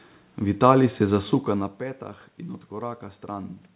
Vitalij se zasuka na petah in odkoraka stran.